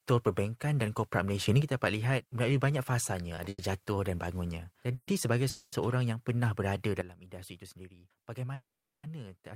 perbankan dan korporat Malaysia ni kita dapat lihat melalui banyak fasanya ada jatuh dan bangunnya. Jadi sebagai seorang yang pernah berada dalam industri itu sendiri, bagaimana Tan Sri melihat seseorang